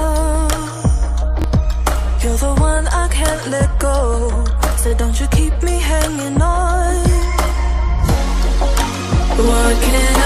love. You're the one I can't let go, so don't you keep me hanging on. What can